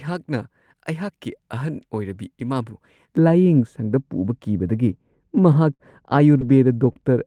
ꯑꯩꯍꯥꯛꯅ ꯑꯩꯍꯥꯛꯀꯤ ꯑꯍꯟ ꯑꯣꯏꯔꯕꯤ ꯏꯃꯥꯕꯨ ꯂꯥꯌꯦꯡꯁꯪꯗ ꯄꯨꯕ ꯀꯤꯕꯗꯒꯤ ꯃꯍꯥꯛ ꯑꯥꯌꯨꯔꯕꯦꯗꯥ ꯗꯣꯛꯇꯔ ꯑꯃꯅ